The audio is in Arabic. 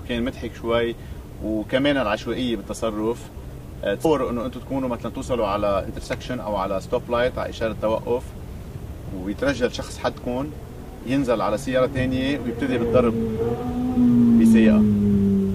كان مضحك شوي وكمان العشوائيه بالتصرف آه، تصوروا انه انتم تكونوا مثلا توصلوا على انترسكشن او على ستوب لايت على اشاره توقف ويترجل شخص حدكم ينزل على سياره ثانيه ويبتدي بالضرب بسيئه